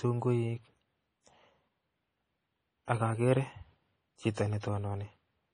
kitunguiik AK.agere Chito netonini